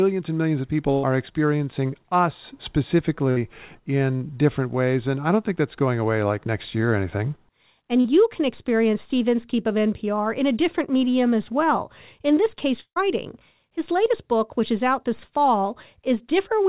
millions and millions of people are experiencing us specifically in different ways. And I don't think that's going away like next year or anything. And you can experience Steve Inskeep of NPR in a different medium as well, in this case, writing. His latest book, which is out this fall, is Differ